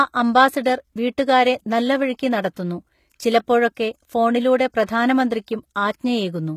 Ambassador‍ വീട്ടുകാരെ നല്ലവഴിക്കു നടത്തുന്നു, ചിലപ്പഴൊക്കെ ഫോണിലൂടെ പ്രധാനമന്ത്രിക്കും ആജ്ഞയേകുന്നു.